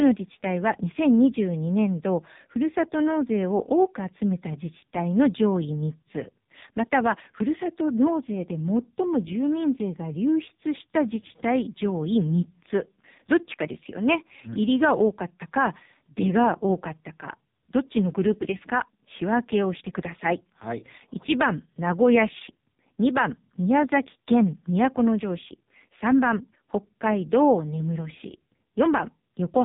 の自治体は2022年度ふるさと納税を多く集めた自治体の上位3つまたはふるさと納税で最も住民税が流出した自治体上位3つどっちかですよね、入りが多かったか出が多かったかどっちのグループですか仕分けをしてください、はい、1番名古屋市2番宮崎県都城市3番北海道根室市4番、横